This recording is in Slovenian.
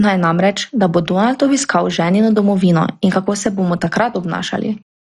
je namreč, da bo Donald obiskal ženino domovino in kako se bomo takrat obnašali?